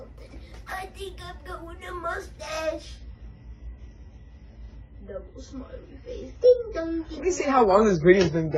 Something. I think I'm going to mustache. Double smiley face. Ding dong ding. Let me see how long this video's been